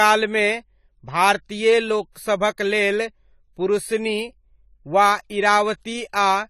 कालमे भारतीय लोकसभक लेल पुरुषनी वा इरावती आ